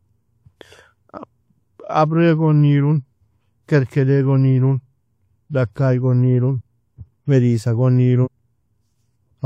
Abrigon niron, kerkedaigon niron, dakaigon niron, merisagon niron,